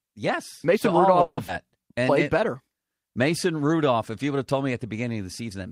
yes. Mason Rudolph that. And played it, better. Mason Rudolph, if you would have told me at the beginning of the season that